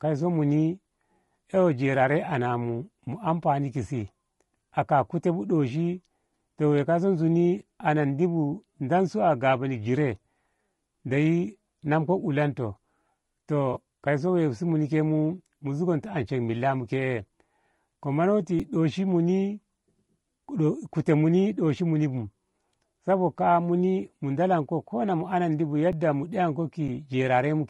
a muni ei jerare anamu mu anfani ki si aka kute bu ɗoshi toh woi kaiso zuni andibu dansu a gabanin jire ndeyi namko ulanto toh kaiso muni ke mu zugonto ta anshe millamu ke e ka manoti kute muni ɗoshi muni bu sabok ka. amuni mu dalanko ko mu andi bu yadda mu ɗeyanko ki jerarenmu